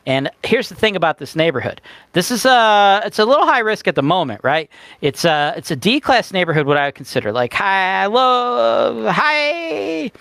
And here's the thing about this neighborhood. This is a uh, it's a little high risk at the moment, right? It's a uh, it's a D class neighborhood what I would consider like high low high